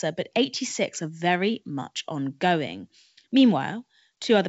but 86 are very much ongoing. Meanwhile, two other